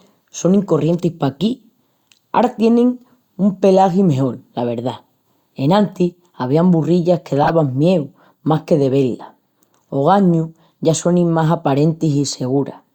sonin corrientis paquí. Ara tienin un pelagi mejol, la verdá. Enantis avían burrillas que davan mieu más que de ve-las. Ogañu ya sonin más aparentis i seguras.